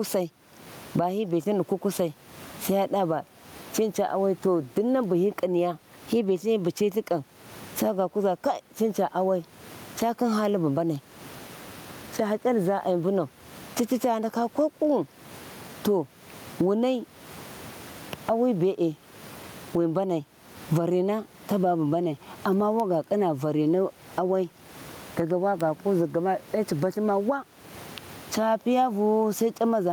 kukkusai bahi ilhin di kukksai sai ya davo to cini ca awai ca dinna bun ƙhiniya hi billhin hi bucillhi ƙam waya kuza kai cini ca awai ca khin hali bu mbanai c`a c`alza ai mbunan cicci ca ndaka ko ƙuwu to wunai awi be`e wi mbanai vanina taba bu mbani amma wa ga ƙhina varini ni awai daga wa p`uzi ci balhi ma wa ca piyavo sa c`ammaza